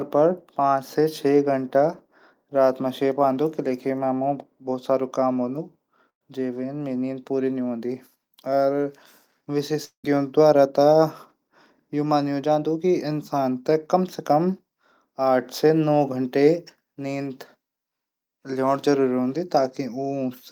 पर पांच से छ घंटा रात मा से पांदू किलेकी मी मा बहुत सारू काम हूंदू विशेषज्ञों द्वारा त यू मने जांदू की आठ से नौ घंटा नींद लीण जरूरी हूंदू